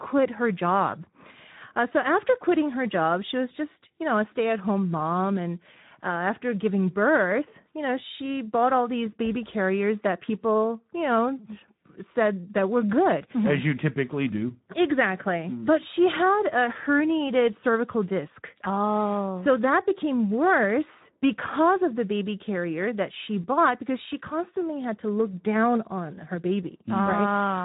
quit her job. Uh, so after quitting her job, she was just, you know, a stay at home mom. And uh, after giving birth, you know, she bought all these baby carriers that people, you know, said that we're good. Mm-hmm. As you typically do. Exactly. Mm. But she had a herniated cervical disc. Oh. So that became worse because of the baby carrier that she bought because she constantly had to look down on her baby, mm. right?